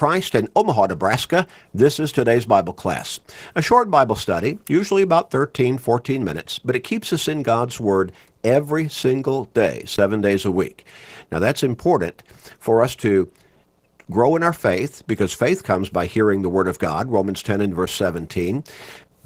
Christ in Omaha, Nebraska. This is today's Bible class. A short Bible study, usually about 13, 14 minutes, but it keeps us in God's Word every single day, seven days a week. Now that's important for us to grow in our faith because faith comes by hearing the Word of God, Romans 10 and verse 17